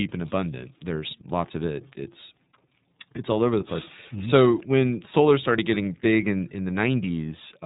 and abundant. There's lots of it. It's it's all over the place. Mm-hmm. So when solar started getting big in, in the 90s,